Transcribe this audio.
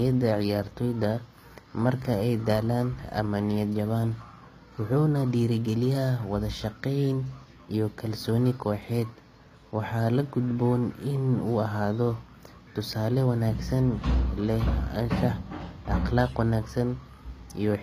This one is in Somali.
niyadda ciyaartoyda marka ay daalaan ama niyadjabaan, wuxuuna dhiirrigeliyaa wada shaqeyn iyo kalsooni kooxeed. Waxaa la gudboon inuu ahaado tusaale wanaagsan, leh anshax, akhlaaq wanaagsan, iyo